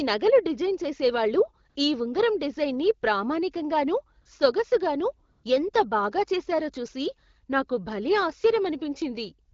నగలు డిజైన్ చేసేవాళ్ళు ఈ ఉంగరం డిజైన్ని ప్రామాణికంగానూ, సొగసుగానూ ఎంత బాగా చేసారో చూసి నాకు భలే ఆశ్చర్యమనిపించింది.